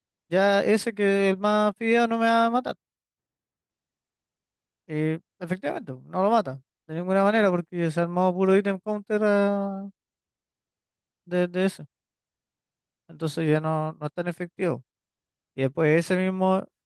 ya ese que el más fideo no me va a matar. Y efectivamente, no lo mata, de ninguna manera, porque se armó puro ítem counter ah, de, de ese. Entonces ya no, no es tan efectivo. Y después ese mismo